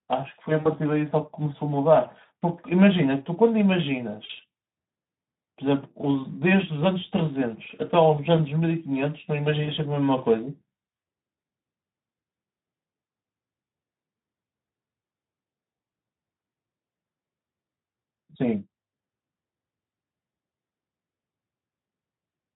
Acho que foi a partir daí só que começou a mudar. Porque imagina, tu quando imaginas, por exemplo, os- desde os anos 300 até aos anos 1500 não imaginas sempre a mesma coisa? Sim.